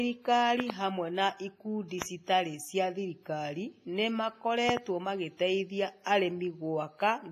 Thirikari hamwe na ciũngano citarĩ cia thirikari nĩ makoretwo magĩteithia arĩmi guaka